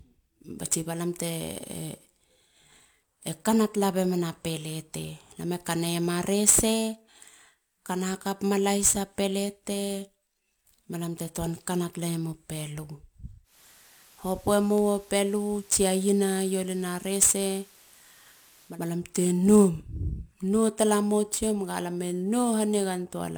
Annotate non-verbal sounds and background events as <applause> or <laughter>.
<hesitation> balam te. e kana tala bemena pelete. lam e kaneyema rese. kana hakopema lahisa pelete. ba lam te ton kana talayemu pelu. hopu e mua pelu tsia iena i olna rese balam te noum. nou talamo tsiom. ga lam e nou hanigantoa